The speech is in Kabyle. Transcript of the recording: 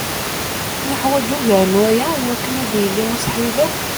Neḥwaǧ ugar n waya iwakken ad d-yili useḥbiber